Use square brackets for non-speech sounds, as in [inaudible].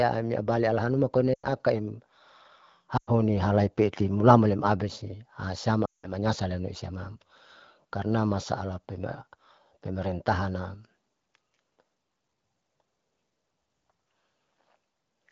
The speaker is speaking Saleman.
ibali alahanuma koine akaem hahuni halaipeti mulaman lemabisi, [hesitation] siam animanyasale siamam karna masaala hula pemerintahanam.